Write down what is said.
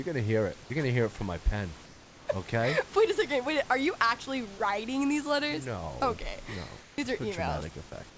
gonna hear it. You're gonna hear it from my pen. Okay. Wait a are Wait, are you actually writing these letters? No. Okay. No. These are for emails. Dramatic effect.